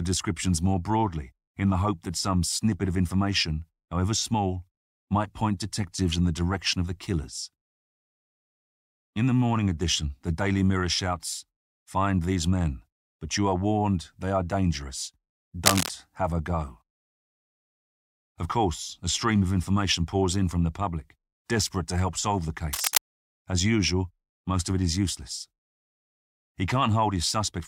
descriptions more broadly in the hope that some snippet of information, however small, might point detectives in the direction of the killers. In the morning edition, the Daily Mirror shouts, Find these men, but you are warned they are dangerous. Don't have a go. Of course, a stream of information pours in from the public desperate to help solve the case. As usual, most of it is useless. He can't hold his suspect